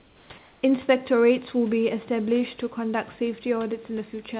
inspectorates will be established to conduct safety audits in the future